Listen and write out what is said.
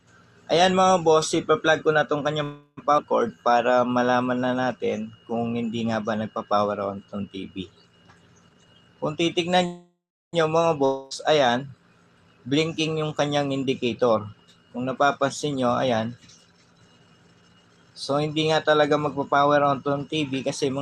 Ayan mga boss, ipa-plug ko na tong kanyang power cord para malaman na natin kung hindi nga ba nagpa-power on tong TV. Kung titignan nyo mga boss, ayan, blinking yung kanyang indicator. Kung napapansin nyo, ayan, So, hindi nga talaga magpa-power on tong TV kasi